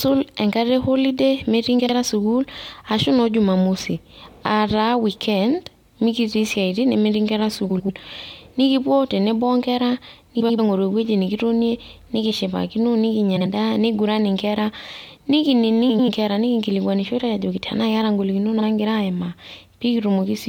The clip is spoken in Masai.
,neisul enkata e holiday metii inkera sukuul ashu noo jumamosi aa taa weekend mikitii siatin nemetii inkera sukuul, nikipuo tenebo onkera nikipuo aingoru ewueji nikitonie ,nikishipakino , nikinya endaa ,niguran inkera ,nikinining inkera, nikikilikwanishore ajoki tenaa keeta ingolikinot naagira aimaa pekitumoki